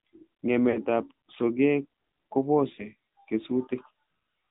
Ng'emetab sokeek koboose kesuutik